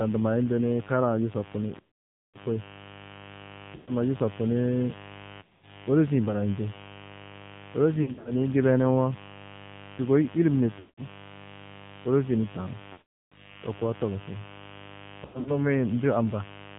kandamayundu ni kara-ã yusopu ni yusopi, îlimma yusopu ni ôrozi-ĩ barayindi, ôrozi-ĩ baranîĩ gibenuwo, sûgoi îlim ni ôrozi ni taú, to koo togusi, odu numi-ĩ ndû amba?